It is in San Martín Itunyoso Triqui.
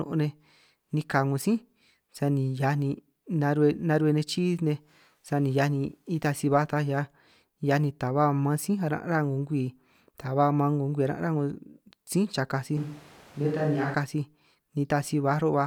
nano' nej, nika 'ngo sí sani hiaj ni naru'hue naru'hue nej chii nej, sani hiaj ni itaj si ba ta hiaj hiaj ni ta ba maan sí aran' ruhua 'ngo ngwii ta ba maan 'ngo ngwii aran' ruhua 'ngo sí chakaj sij bé ta ni akaj sij, nitaj si ba ro' ba